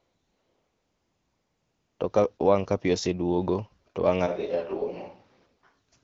to wang ka pii oseduogo tanyalo dhi to atuomo